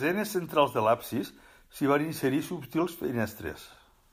lesenes centrals de l'absis s'hi van inserir subtils finestres.